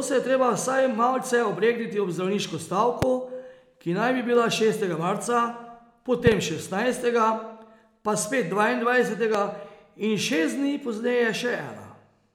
se je treba vsaj malce obregniti ob zdravniško stavko, ki naj bi bila šestega marca, potem šestnajstega, pa spet dvaindvajsetega in šest dni pozneje še ena.